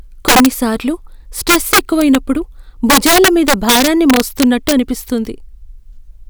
కొన్నిసార్లు, స్ట్రెస్ ఎక్కువైనప్పుడు, భుజాల మీద భారాన్ని మోస్తున్నట్టు అనిపిస్తుంది.